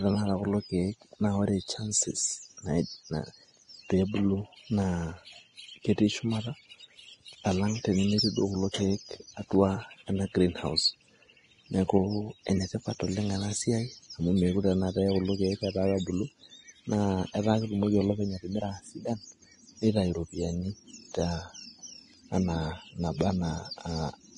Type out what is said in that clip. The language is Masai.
taata kulo keek na ore chances na pebulu, na ketii shumata alang' tenemetii duo kulo keek atua ena greenhouse. Neeku enetipat oleng' enasiai amu mekure tanakata eye kulo keek etaa kebulu, na etaa ketumoki olopeny atimira pe itayu iropiyiani ena naaba enaa